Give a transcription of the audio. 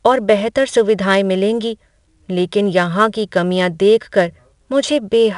और बेहतर सुविधाएँ मिलेंगी, लेकिन यहाँ की कमियाँ देखकर मुझे बेहद